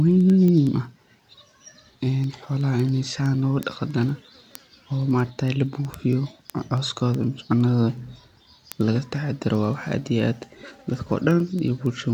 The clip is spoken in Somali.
muhiim ah, xolaha in san lodhaqdana oo maaragtaye labufiyo oo coskoda iyo cunadoda lagataxadaro wa wax aad iyo aad dadko dhaan iyo bulshada